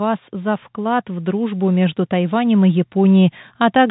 вас за вклад в дружбу между Тайванем и Японией, а также